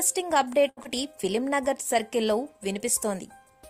interesting update ఒకటి film Nagar సర్కిల్లో వినిపిస్తోంది